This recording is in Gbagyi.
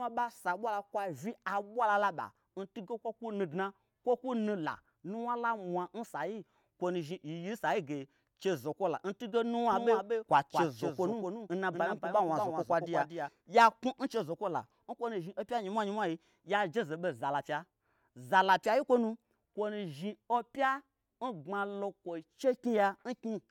ɓasa ɓwala kwavyi aɓwala laɓa ntunge kwokwu nu dna kwo kwu nula nuwna la mwa nsai chenu zhni yiyi nsai ge chezokwola ntunge nuwna ɓe kwache zokwo nu nna ɓai nkwoɓa ɓwa zokwo kwa duya. yaknwu n chezokwola n kwonu zhni opya nyimwanyimwayi ya jezelo zala pya zala pya yi nkwo nu’nkwonu zhni opya n gbma lo kwoi cheknyi ya nknyi